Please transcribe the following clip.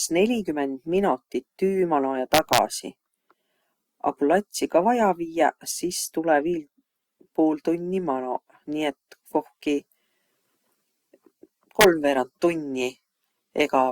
nelikümend minotit tüü mano ja tagasi. A ku latsi ka vaja viiäq, sis tulõ viil puul tunni manoq. Nii et kohki kolmveeränd tunni ega